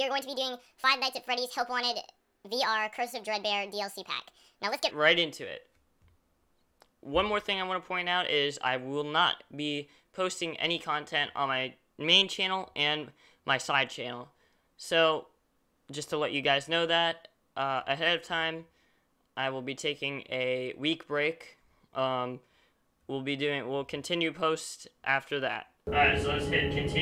are going to be doing Five Nights at Freddy's Help Wanted VR Curse of Dreadbear DLC pack. Now let's get right into it. One more thing I want to point out is I will not be posting any content on my main channel and my side channel. So just to let you guys know that uh, ahead of time I will be taking a week break. Um, we'll be doing we'll continue post after that. Alright, so let's hit